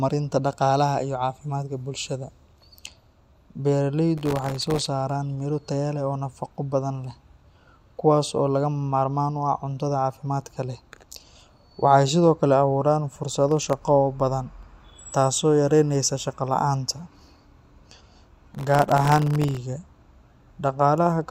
horumarinta dhaqaalaha iyo caafimaadka bulshada. Beeraleydu waxay soo saaraan miro tayo leh oo nafaqo badan leh, kuwaas oo lagama maarmaan u ah cuntada caafimaadka leh. Waxay sidoo kale abuuraan fursado shaqo oo badan, taasoo yareyneysa shaqo la'aanta, gaar ahaan miyiga. Dhaqaalaha